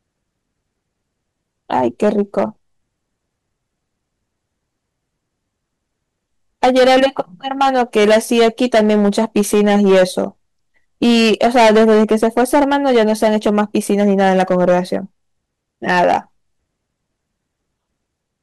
Ay, qué rico. Ayer hablé con un hermano que él hacía aquí también muchas piscinas y eso. Y, o sea, desde que se fue ese hermano ya no se han hecho más piscinas ni nada en la congregación. Nada.